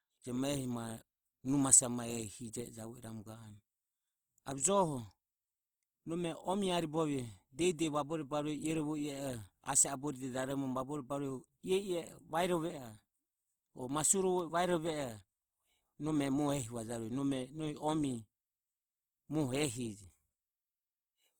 je ma ehi numosa ma hije e javo iramu ave joho nome omie aribovie dehi dehi vabore barue irovo ie e oho o masurovo i e e oho nome muoho ehi vajarueje nohi omie muoho ehije